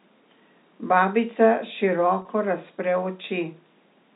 Babica široko razpre oči.